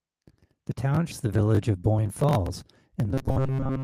The township the village of Boyne Falls and the Boyne Mountain